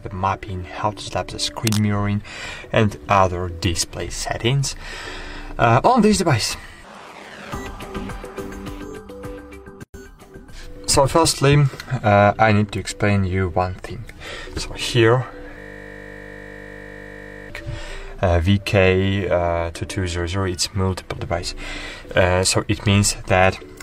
the mapping, how to stop the screen mirroring, and other display settings uh, on this device. So firstly, uh, I need to explain you one thing. So here we Veikk uh, VK2200, uh, it's multiple device. Uh, so it means that